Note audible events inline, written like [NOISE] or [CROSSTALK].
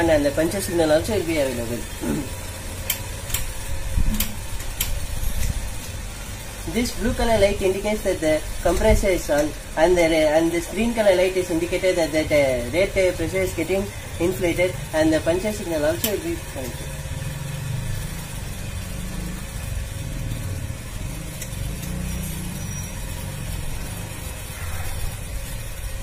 and the puncture signal also will be available. [CLEARS THROAT] This blue color light indicates that the compressor is on and the, and the green color light is indicated that the rate pressure is getting inflated and the puncture signal also is connected.